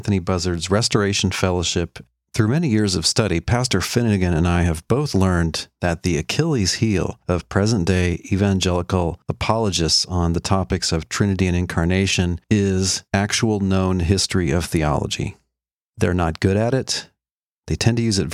Buzzard's Restoration Fellowship. Through many years of study, Pastor Finnegan and I have both learned that the Achilles heel of present day evangelical apologists on the topics of Trinity and Incarnation is actual known history of theology. They're not good at it. They tend to use it